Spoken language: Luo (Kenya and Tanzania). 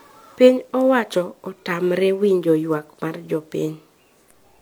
Piny owacho otamre winjo ywak mar jopiny